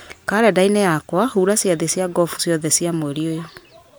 karenda-inĩ yakwa hura ciathĩ cia ngobu ciothe cia mweri ũyũ